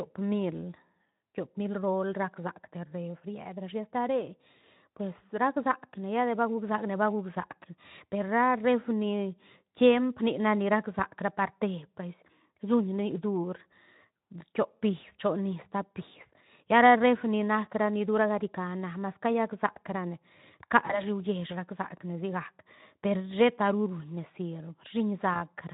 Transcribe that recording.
tiop mil tiop mil rool rac sac te reef ried rashi asta re pues rac sacne lla de ba gug sac ne ba guc sac ne per ra reefni tiemp nic nac ni rac sac par tepas suñ nic dur tiop is choon is tap is lla ra reef ni nac ni dura cari ca na mas cayac sac rane rca rashi huiesh rac sac ne sigac per sheta ru ruñne sirb rshinsac